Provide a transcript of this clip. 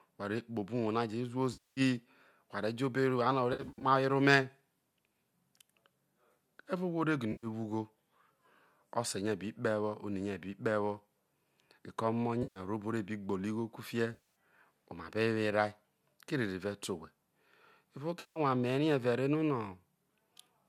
Wha re kpobo uwou no̱ arejo ru wha rejo obei roro no̱ o re ru oma we̱re̱ ome eve̱ obwo regine̱ wo ugho o̱ se̱ rie bikpoho ewo oni rie bi kpoho ewo reko omo rie o rro obo ore bi gbolo igho kofie omabewerai ko̱ erere ve̱ te owhe evao oke unwae me rie vere no̱ no̱